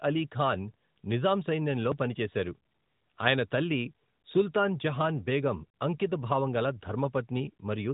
అలీ ఖాన్ నిజాం సైన్యంలో పనిచేశారు, అయిన తల్లి సుల్తాన్ జహాన్ బేగం అంకిత భావంగల ధర్మపత్ని మరియు